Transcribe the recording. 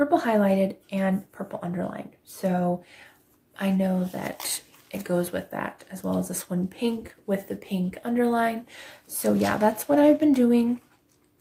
purple highlighted and purple underlined. So I know that it goes with that as well as this one pink with the pink underline. So yeah, that's what I've been doing